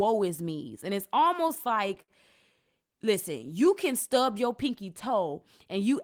woe is me's. And it's almost like Listen, you can stub your pinky toe and you